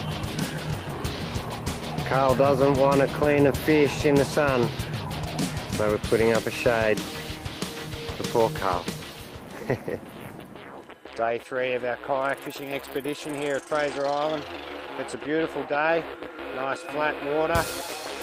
Carl doesn't want to clean a fish in the sun. So we're putting up a shade for poor Carl. day three of our kayak fishing expedition here at Fraser Island. It's a beautiful day, nice flat water,